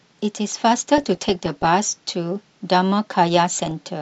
it is faster to take the bus to Dhammakaya Centre